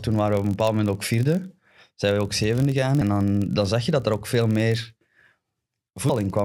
toen waren we op een bepaald moment ook vierde. Zijn we ook zevende geëindigd. En dan, dan zag je dat er ook veel meer voetbal in kwam.